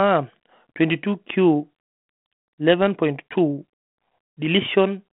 22q11.2 deletion